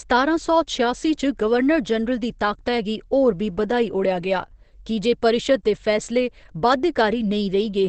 सतारां सौ छेआसी च, गवर्नर जनरल दी ताकतै गी होर बी बद्‌धाई ओड़ेआ गेआ, की जे परिश्द् दे फैसले बाध्यकारी नेईं रेही गे